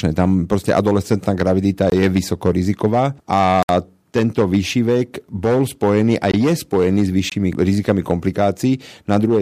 Tam proste adolescentná gravidita je vysokoriziková a tento vyšší vek bol spojený a je spojený s vyššími rizikami komplikácií. Na druhej